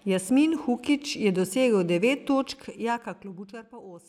Jasmin Hukić je dosegel devet točk, Jaka Klobučar pa